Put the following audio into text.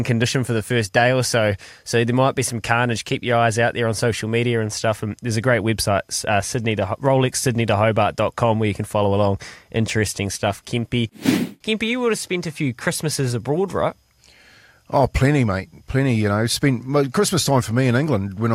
condition for the first day or so. So there might be some carnage. Keep your eyes out there on social media and stuff. And there's a great website, uh, Sydney to Rolex Sydney to where you can follow along. Interesting stuff. Kimpy. Kimpy, you would have spent a few Christmases abroad, right? Oh, plenty, mate, plenty. You know, spent Christmas time for me in England when I